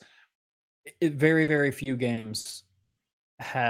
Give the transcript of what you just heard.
it, very very few games have